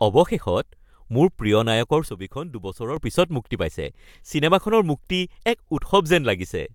অৱশেষত, মোৰ প্ৰিয় নায়কৰ ছবিখন দুবছৰৰ পিছত মুক্তি পাইছে, চিনেমাখনৰ মুক্তি এক উৎসৱ যেন লাগিছে।